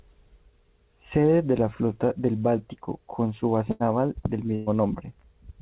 Sede de la Flota del Báltico con su base naval del mismo nombre.